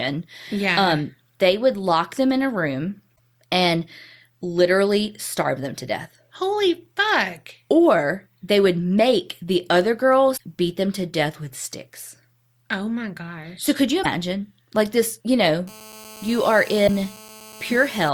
Yeah. Um, they would lock them in a room and literally starve them to death. Holy fuck. Or they would make the other girls beat them to death with sticks. Oh my gosh. So could you imagine? Like this, you know, you are in pure hell